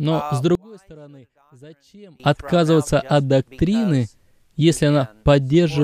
Но, с другой стороны, зачем отказываться от доктрины, если она поддерживается